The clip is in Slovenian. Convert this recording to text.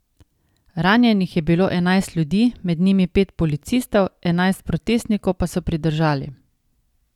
Ranjenih je bilo enajst ljudi, med njimi pet policistov, enajst protestnikov pa so pridržali.